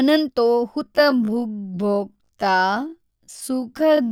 ಅನಂತೋ ಹುತಭುಗ್ಭೋಕ್ತಾ ಸುಖದೋ